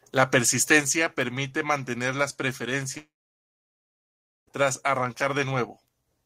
La persistencia permite mantener las preferencias tras arrancar de nuevo.